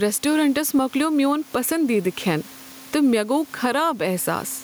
Restaurants مکلیو میون پسندیدٕ کھٮ۪ن تہٕ مےٚ گوو خراب احساس ۔